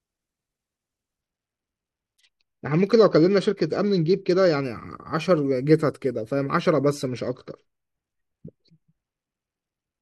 احنا ممكن لو كلمنا شركة أمن نجيب كده يعني عشر جتت كده فاهم عشرة بس مش أكتر